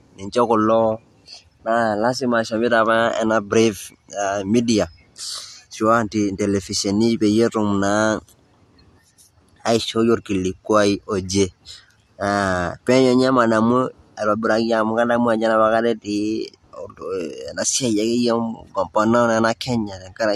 ninje kulo. Naa lazima eshomoita apa ena brief a media ashu a intelevisheni peyie etum naa aishoi orkilikuai oje. Penyo nye madamu aitobiraki amu kadamu apa etii ena siai akeyie e mapambano e Kenya tenkaraki